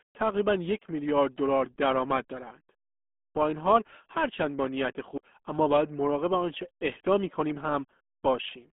تقریبا یک میلیارد دلار درآمد دارند. با این حال هرچند با نیت خوب اما باید مراقب آنچه اهدا می کنیم هم باشیم.